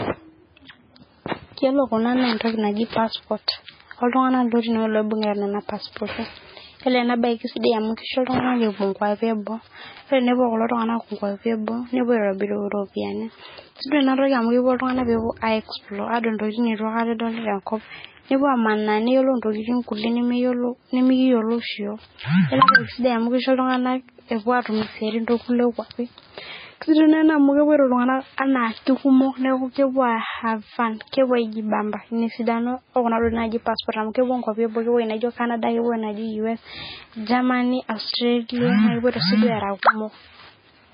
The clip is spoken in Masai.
woore kunaa naa entoki naji passporrt oltunganak kesidai amu kisho iltung'anak meshomo nkuapi eboo nakiko iltung'anak meshomo adool intokiting' nimikiyiolo yiok neaku entoki sidai amu kisho iltunganak meshomoita atuum isiaitin tekule kuapi kasidai enaa amu kepuoito iltunganak enaake kumok amu kepuo aihave fun ina esidano ee pasport amukepuo nkuapi naijio canada kepuo UK, Germany, Australia na kepuoito sii eraa kumok